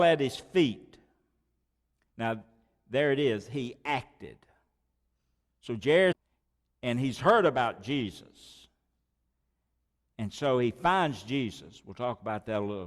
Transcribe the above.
at his feet. Now, there it is. He acted. So Jairus and he's heard about Jesus. And so he finds Jesus. We'll talk about that a little